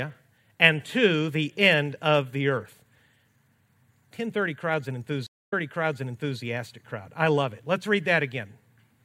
and to the end of the earth. 1030 crowd's an enthusiastic crowd. I love it. Let's read that again.